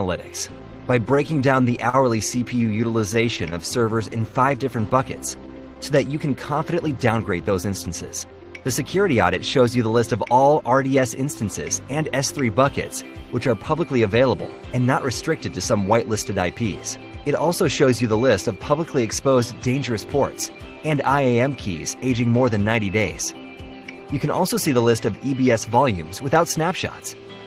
analytics by breaking down the hourly CPU utilization of servers in five different buckets so that you can confidently downgrade those instances. The security audit shows you the list of all RDS instances and S3 buckets, which are publicly available and not restricted to some whitelisted IPs. It also shows you the list of publicly exposed dangerous ports and IAM keys aging more than 90 days. You can also see the list of EBS volumes without snapshots